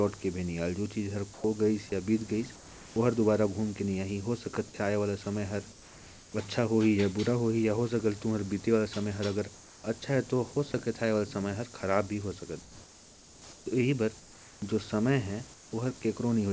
गया।